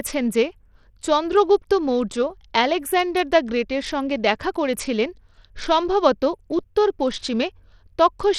করেছেন যে Chandragupta Maurya Alexander the গ্রেটের সঙ্গে দেখা করেছিলেন, সম্ভবত উত্তর পশ্চিমে তক্ষশীলার